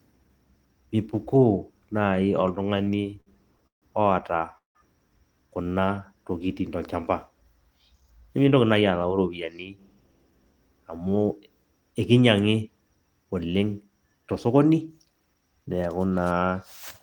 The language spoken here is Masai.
Mipukoo naai oltungani oata kuna tokitin tolshamba. Nimintoki naai alayu iropiyani amu enkinyianga oleng' tosokoni, neeku naa